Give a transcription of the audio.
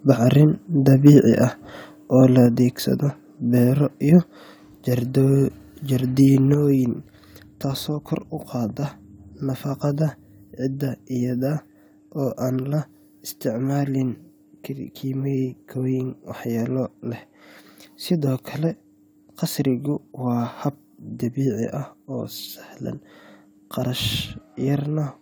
bacrin dabiici ah oo loo adeegsado beero iyo jardiinooyin, taasoo kor u qaadda nafaqada ciidda iyada oo aan la isticmaalin kiimikooyin waxyeelo leh. Sidoo kale, qasrigu waa hab dabiici ah oo sahlan, kharash yarna